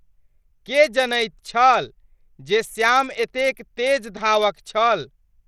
के जनैत छल जे श्याम एतेक तेज धावक छल?